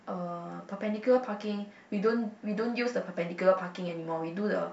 uh perpendicular parking we don't we don't use the perpendicular parking anymore we do the